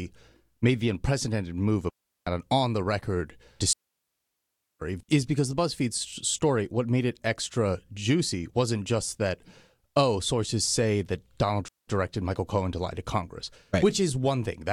made the unprecedented move of out an on the record dispute story is because the BuzzFeed st- story, what made it extra juicy wasn't just that, oh, sources say that Donald directed Michael Cohen to lie to Congress, right. which is one thing. That